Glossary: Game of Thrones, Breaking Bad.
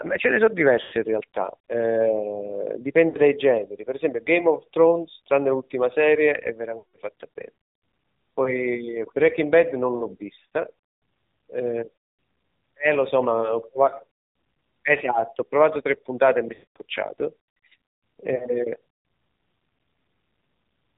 ma ce ne sono diverse in realtà, eh, dipende dai generi. Per esempio, Game of Thrones, tranne l'ultima serie, è veramente fatta bene. Poi Breaking Bad non l'ho vista, eh, eh, lo so, ma ho provato, esatto, ho provato tre puntate e mi scocciato. Eh,